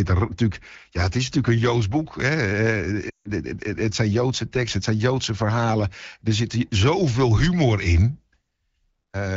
er natuurlijk, ja, het is natuurlijk een Joods boek. Hè? Eh, eh, het zijn Joodse teksten, het zijn Joodse verhalen. Er zit zoveel humor in. Eh,